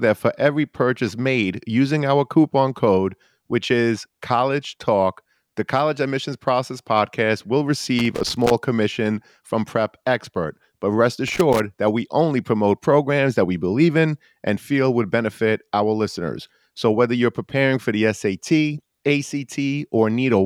that for every purchase made using our coupon code, which is College Talk, the College Admissions Process Podcast will receive a small commission from Prep Expert. But rest assured that we only promote programs that we believe in and feel would benefit our listeners. So whether you're preparing for the SAT, ACT, or need a